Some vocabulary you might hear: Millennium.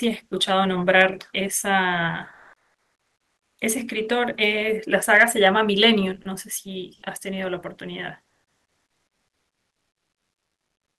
si has escuchado nombrar esa, ese escritor. eh, la saga se llama Millennium. No sé si has tenido la oportunidad.